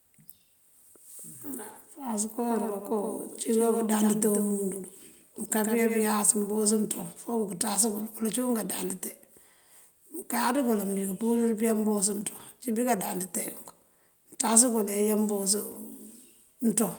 Á pasëpor boko cíwun káandandite umundu. Mëënkábá pëëyá báyas mbos mëënţoŋ, fok këënţas kël uncíwun káandandite. Mëënkáaţ kël, mëëndi këëmpurir pëyá mbos mëënţoŋ. Acímpi káandandite këënţas kël kúuduyá mbos mëënţoŋ,